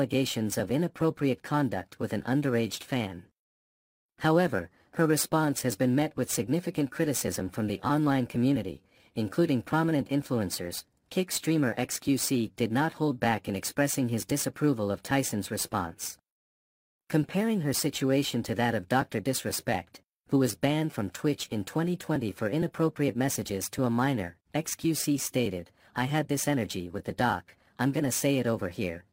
allegations of inappropriate conduct with an underage fan. However, her response has been met with significant criticism from the online community, including prominent influencers, Kick streamer XQC did not hold back in expressing his disapproval of Tyson's response. Comparing her situation to that of Dr. Disrespect, who was banned from Twitch in 2020 for inappropriate messages to a minor, XQC stated, I had this energy with the doc, I'm gonna say it over here,